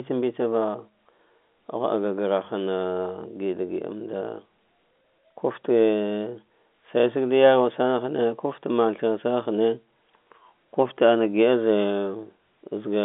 mbetsa mbetsava ghaɗa ga garah hana giɗagiɗamanv kufte sayesa gola yanwa ana hene, kufta manthra san hine kufta ana giɗaze gh